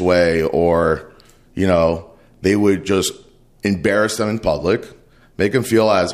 way, or you know, they would just embarrass them in public, make them feel as